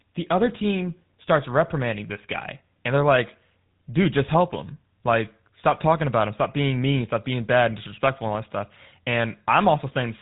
the other team starts reprimanding this guy. And they're like, dude, just help him. Like, stop talking about him. Stop being mean. Stop being bad and disrespectful and all that stuff. And I'm also saying the